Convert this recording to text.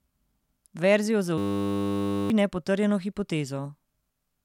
Verzijo nepotrjeno hipotezo.